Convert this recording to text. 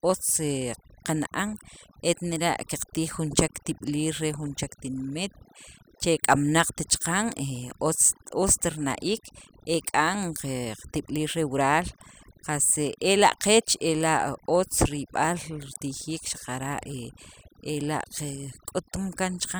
otz he qana'an, et nera' qatij jun chek tib'iliil re jun chek tinimit che k'amnaqt chaqan he otzt ust rina'iik, ek'an qe li tib'iliil re wural qas ela' qeech, riyb'al ritijiik xaqara' he ela' qe k'utun kaan chaqan